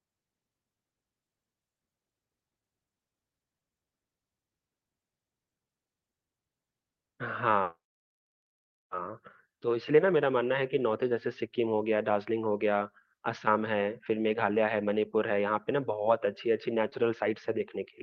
हाँ हाँ तो इसलिए ना मेरा मानना है कि नॉर्थ ईस्ट जैसे सिक्किम हो गया दार्जिलिंग हो गया असम है फिर मेघालय है मणिपुर है यहाँ पे ना बहुत अच्छी अच्छी नेचुरल साइट्स है देखने के